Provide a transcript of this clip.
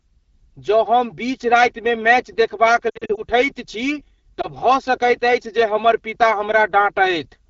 जँ हम बीच रातिमे मैच देखबाक लेल उठैत छी भऽ सकैत अछि जे हमर पिता हमरा डाँटथि।